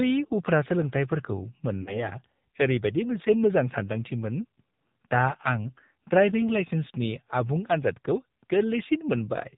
बै उफ्रा सोलोंथायफोरखौ मोन्नाया ओरैबायदि मोनसे मोजां सानदांथिमोन! दा आं ड्राइभिं लाइसेन्सनि आबुं आन्जादखौ गोरलैसिन मोनबाय।